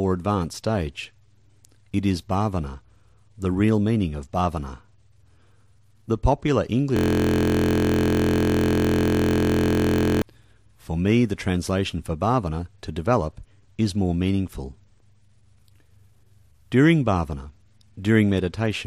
more advanced stage. It is bhavana, the real meaning of bhavana. The popular English For me, the translation for bhavana, to develop, is more meaningful. During bhavana, during meditation,